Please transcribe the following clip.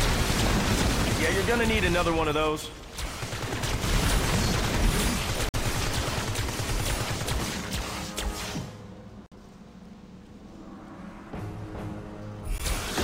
Yeah, you're gonna need another one of those.